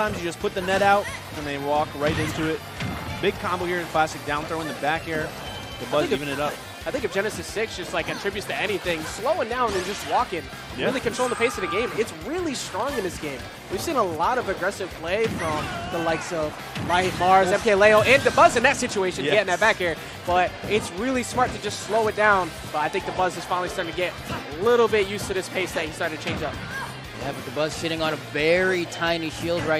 you just put the net out, and they walk right into it. Big combo here in Classic, down throw in the back air. The Buzz even it up. I think if Genesis 6 just like attributes to anything, slowing down and just walking, yeah. really controlling the pace of the game, it's really strong in this game. We've seen a lot of aggressive play from the likes of Light, Mars, Leo, and the Buzz in that situation, yes. getting that back here. But it's really smart to just slow it down. But I think the Buzz is finally starting to get a little bit used to this pace that he's starting to change up. Yeah, but the Buzz sitting on a very tiny shield right